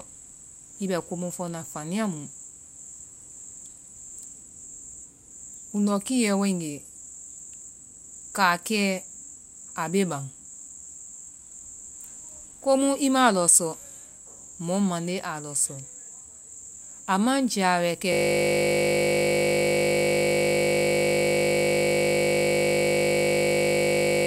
i be komu fɔna, faniya mu, kundɔ kiyyɛ waegee, kaakɛɛ a bee ban komu i maa lɔ sɔ, mɔ mande aa lɔ sɔ, a ma jiya wɛ kɛ